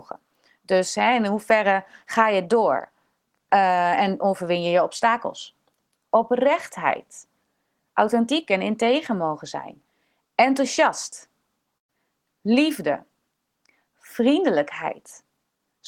Dus in hoeverre ga je door eh, en overwin je je obstakels? Oprechtheid, authentiek en integer mogen zijn, enthousiast, liefde, vriendelijkheid,